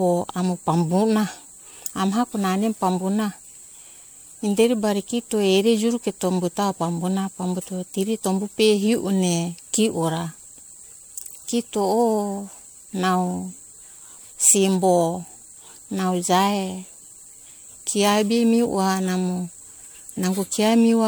amo pambo na amo hako nane pambo na inderi bari kito heri juruketo umbuto avo pambo na pambuto tiri tombu pe hio one ki ora kito o nau simbo. nau jae kia be miho namo nango kia miho